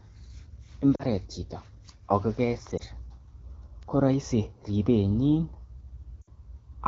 mbaret chito ago kesir koroisi ribenyin